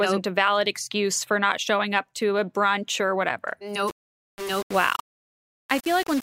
wasn't a valid excuse for not showing up to a brunch or whatever. Nope. Nope. Wow. I feel like when